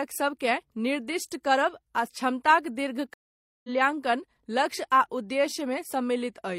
सबकेँ निर्दिष्ट करब, आ क्षमताक दीर्घकालिक मूल्याङ्कन, लक्ष्य आ उद्देश्यमे सम्मिलित